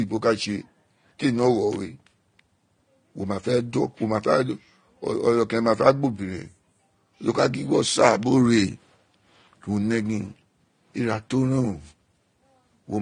oyibo ka tse ti a ni ogho wee wo ma fe do oko ono keren ma fe gba ono biren di o ka gin gbi osa bi ore ta o ne gin ira ta o ne gin ira to reen oo wo